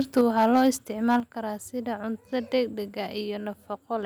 Digirta waxaa loo isticmaali karaa sida cunto degdeg ah iyo nafaqo